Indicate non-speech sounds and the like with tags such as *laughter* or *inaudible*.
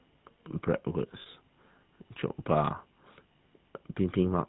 Bratwurst Jokbal *noise* Bibimbap